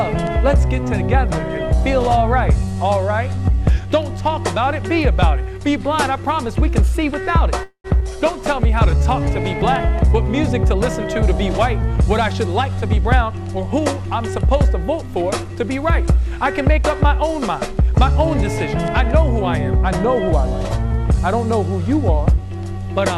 Let's get together and feel all right, all right? Don't talk about it, be about it. Be blind, I promise we can see without it. Don't tell me how to talk to be black, what music to listen to to be white, what I should like to be brown, or who I'm supposed to vote for to be right. I can make up my own mind, my own decision. I know who I am, I know who I like. I don't know who you are, but I'm